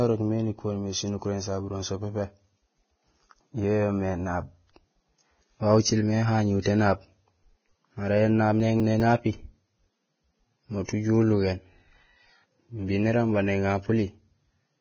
irégmé yaan irégmé nikenumé do sinukuréén sasu pépé yo yoomé énaab wa ucilmé ihañihut énaab mara énaab néni éñapi mat uju ulugéén imbi néramba néŋapuli